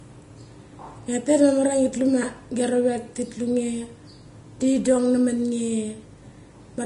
Ngia da mamar ia ngitulu giarovek thi tlu nge, thi dong namat nge. Mamar